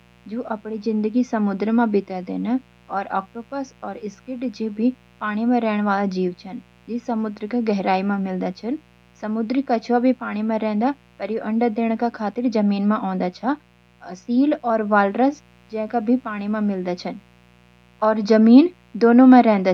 जिण अपनी जिंदगी समुंदर मा बिता देने। अऊ, ऑक्टोपस और स्क्विड जैन्का भी पानी मा रैण वाला जीव चन, जिण समुद्र का गहराई मा मिलदन। समुद्री कछुआ भी पानी मा रैणदा, पर यो अंडा देण का खातिर जमीन पर आवणा। सील और वालरस (समुद्री शेर) जैन्का भी पानी और जमीन दूनुं मा रहदा